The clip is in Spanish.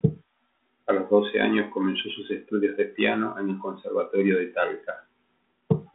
A los doce años comenzó sus estudios de piano en el conservatorio de Talca.